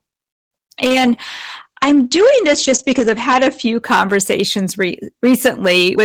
and I'm doing this just because I've had a few conversations re- recently with